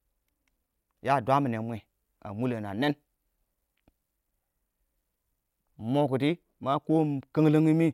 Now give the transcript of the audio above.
yaa dwa mɪne mwɛ, a mul5n a nɛɛn, ingmo kiɪdɪ ma kɔɔm kənləngi mɪ